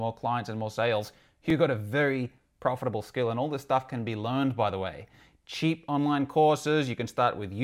more clients, and more sales. You've got a very profitable skill, and all this stuff can be learned, by the way. Cheap online courses, you can start with